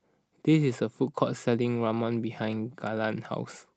this is a food court selling Ramen behind Garland's house